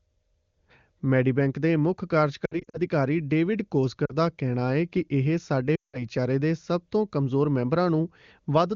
Medibank ਦੇ ਮੁੱਖ ਕਾਰਜਕਾਰੀ ਅਧਿਕਾਰੀ ਡੇਵਿਡ ਕੋਸਕਰ ਦਾ ਕਹਿਣਾ ਹੈ ਕਿ ਇਹ ਸਾਡੇ ਭਾਈਚਾਰੇ ਦੇ ਸਭ ਤੋਂ ਕਮਜ਼ੋਰ ਮੈਂਬਰਾਂ ਨੂੰ ਵੱਧ